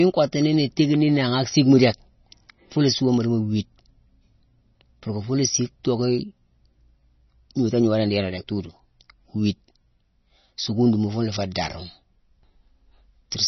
miine nkottu nini téckini nanghaa sickma déck: funa suuama dimo wiide. Purké fune sik tooké gnootone gnoodone déénowu deck tuudu, wiide; suckuduma funa fé ndarma;